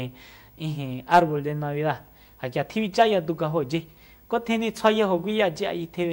ijin arbol de nabida ja k'ia tjibichá ya tukajochi ku tjinitsjuayajo kui yachi ayi